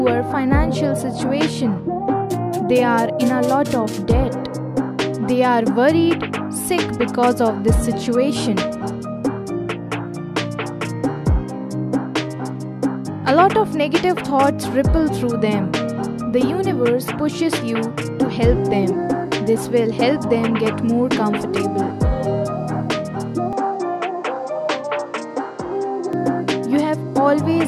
poor financial situation. They are in a lot of debt. They are worried, sick because of this situation. A lot of negative thoughts ripple through them. The universe pushes you to help them. This will help them get more comfortable. You have always